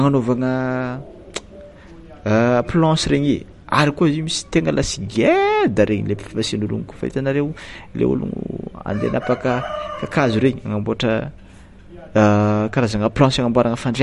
agnanaovana planche regny ary koa izy io misy tena lasy tena ngeda regny le mety fagnasinolo kôfa efa itanareo le ôlô handeha anapaka kakazo regny hamboatra karazagna planche agnamboaragna